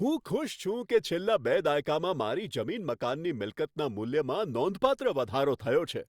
હું ખુશ છું કે છેલ્લા બે દાયકામાં મારી જમીન મકાનની મિલકતના મૂલ્યમાં નોંધપાત્ર વધારો થયો છે.